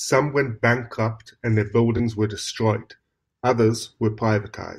Some went bankrupt and their buildings were destroyed; others were privatized.